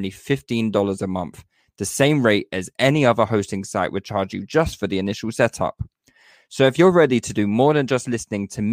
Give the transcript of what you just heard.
only $15 a month, the same rate as any other hosting site would charge you just for the initial setup. So if you're ready to do more than just listening to